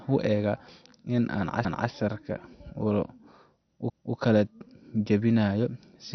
u eegaa sida aan casharka u kala jebinayo si